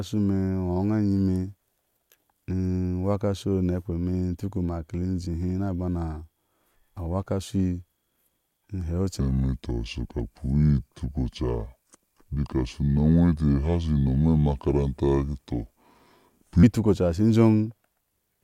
a shui ime, ni iɔ́nke a ayime, ni in waka ashui o nɛkpɛ ime tuk u maclean jehe ni a bana a, a waka ashui. ni hɛu u cɛi ime tɔ a shɔk a kpea i tukoca. abik a ashi namwe inte a haŋa ashu unome imakanta heti tɔ u kpea i tuk oca sin jóŋ